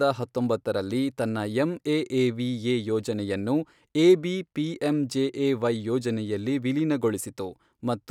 ಹತ್ತೊಂಬತ್ತರಲ್ಲಿ, ತನ್ನ MA AVA ಯೋಜನೆಯನ್ನು ಎಬಿ ಪಿಎಂಜೆಎವೈ ಯೋಜನೆಯಲ್ಲಿ ವಿಲೀನಗೊಳಿಸಿತು ಮತ್ತು